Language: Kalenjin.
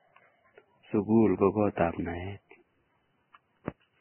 Sukul ko kot ab naet